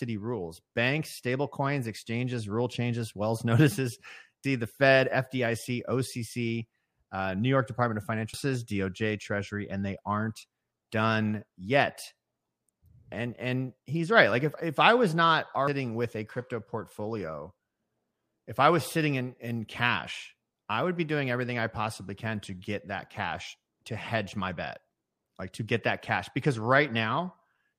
rules, banks, stablecoins, exchanges, rule changes, Wells notices, SEC, the Fed, FDIC, OCC, uh, New York Department of Financial Services, DOJ, Treasury, and they aren't done yet. And and he's right. Like if if I was not already sitting with a crypto portfolio, if I was sitting in in cash, I would be doing everything I possibly can to get that cash to hedge my bet, like to get that cash because right now,